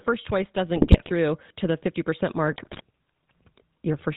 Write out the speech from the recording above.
first choice doesn't get through to the 50% mark, your first